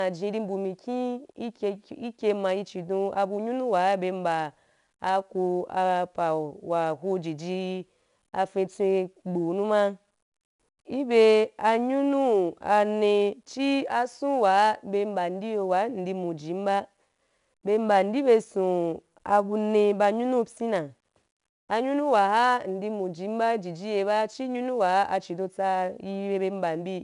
jen i ri mbu mikin i ke ki i ke ma yi chidon abu anyunu wa be mba a kuu apa wa hu jijii afen tswen gbo numa i be anyunu ane chi ason wa be mba ki yo wa ndi mujim ba be mba ki be ason abu ane ba ryunu abyia anyunua ndi muji ba i jiji ye ba chi nyunua a didon tsa yi ayoi be mba bi